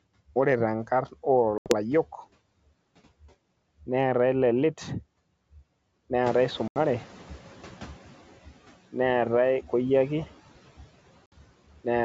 Ore tenkarn olayiok, neetae Lelit, neetae Sumare, neetae Koyiaki,